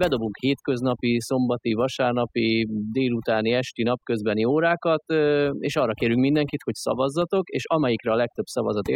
bedobunk hétköznapi, szombati, vasárnapi, délutáni, esti, napközbeni órákat, és arra kérünk mindenkit, hogy szavazzatok, és amelyikre a legtöbb szavazat